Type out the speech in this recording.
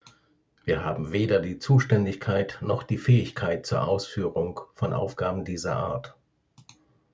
Wir haben weder die Zuständigkeit noch die Fähigkeit zur Ausführung von Aufgaben dieser Art.